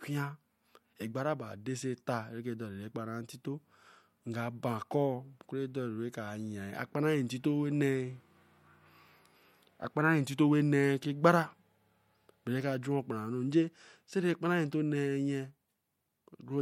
oki-a. Egbara ba-a dɛ̄ oso eta rɛ dɔ̄iru e-kpara ntito. Nga ba kɔ ku rɛ dɔiru kara yiai akpara ri ntito wɛ nɛ-ɛ, akpara-ri ntito wɛ ɔɛɛ oku egbara; be're ka jua okpara-ru. Nje, se'rɛ-ɛ kparari ntito nɛ-ɛ nyɛ, ogu rɛ